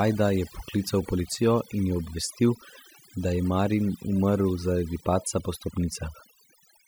Vajda je poklical policijo in jo obvestil, da je Marin umrl zaradi padca po stopnicah.